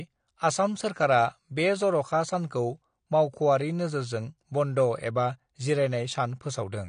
आसाम सोरखारा बे जर'खा सानखौ मावख'आरि नोजोरजों बन्द' एबा जिरायनाय सान फोसावदों।